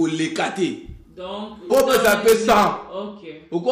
koleka te donc okopesa mpe 100